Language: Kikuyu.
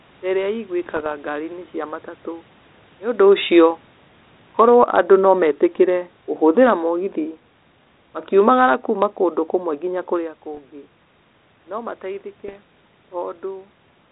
ta ĩrĩa yonekaga ngari-inĩ cia matatũ. Nĩũndũ ũcio korwo andũ nometĩkĩre kũhũthĩra mũgithi makiumagara kuuma kũndũ kũmwe nginya kũrĩ kũngi no mateithĩke tondũ